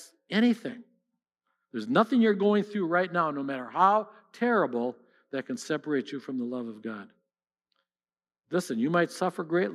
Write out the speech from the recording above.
anything. There's nothing you're going through right now, no matter how terrible, that can separate you from the love of God. Listen, you might suffer greatly